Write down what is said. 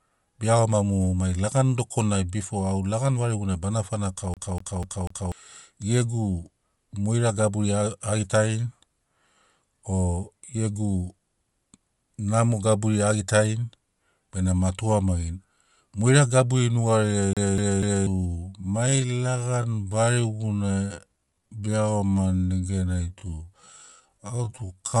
be iagoma mu mai lagani dokonai bifo au lagan varigunai bana fana kau gegu moira gaburi a gitarini o gegu namo gaburi a gitarini benamo a tugamagini moira gaburi nugariai tu mai lagani varigunai be iagomani neganai tu au tu kamasi ba